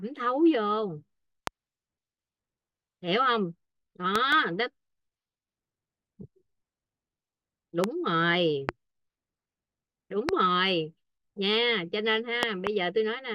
thấu vô hiểu không đó đó đúng rồi đúng rồi nha cho nên ha bây giờ tôi nói là